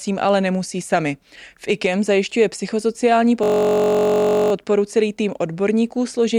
ale nemusí sami. V IKEM zajišťuje psychosociální podporu celý tým odborníků složený